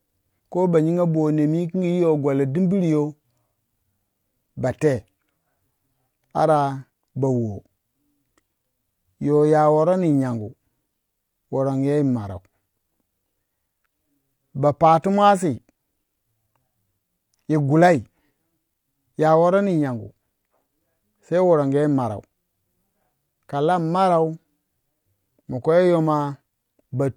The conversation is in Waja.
koh boh nemi wi yoh gwara dimbir youh ba teh ara ba woh yoh ya woroni yi nyon gu worongu yoh yi marau ba patu muasi yi gulei ya woroni yi nyongu sai warange marau ka lam marau ma kwe yoma ba